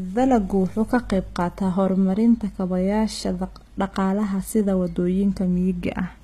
Dalaggu wuxuu ka qayb qaataa horumarinta kaabayaasha dhaqaalaha sida waddooyinka miyiga ah.